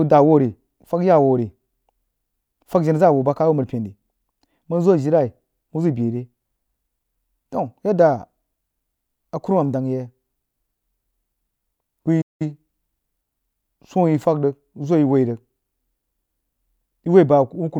daawah ri, fəg yaawah ri, fəg jenna zaa wuh ba khad wuh mripon ri mok zəg ajirenai mau zəg baire toh yadda akumman dangha yi kuyi suoh yi fəg nyi zoo yi woi rig yi woi bah wuh